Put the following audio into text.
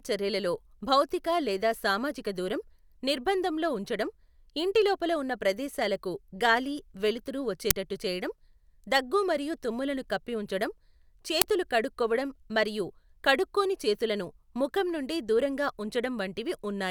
చర్యలలో భౌతిక లేదా సామాజిక దూరం, నిర్బంధంలో ఉంచడం, ఇంటి లోపల ఉన్న ప్రదేశాలకు గాలి, వెలుతురు వచ్చేటట్టు చేయడం, దగ్గు మరియు తుమ్ములను కప్పి ఉంచడం, చేతులు కడుక్కోవడం మరియు కడుక్కోని చేతులను ముఖం నుండి దూరంగా ఉంచడం వంటివి ఉన్నాయి.